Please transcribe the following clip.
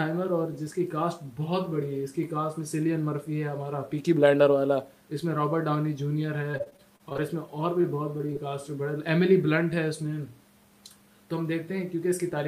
और जिसकी कास्ट बहुत बड़ी है इसकी कास्ट में सिलियन मर्फी है हमारा पीकी ब्लैंडर वाला इसमें रॉबर्ट डाउनी जूनियर है और इसमें और भी बहुत बड़ी कास्ट बड़े एमिली ब्लंट है इसमें तो हम देखते हैं क्योंकि इसकी